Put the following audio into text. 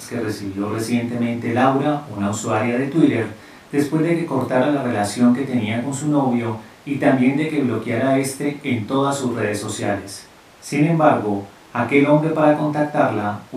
que recibió recientemente Laura, una usuaria de Twitter, después de que cortara la relación que tenía con su novio y también de que bloqueara a este en todas sus redes sociales. Sin embargo, aquel hombre para contactarla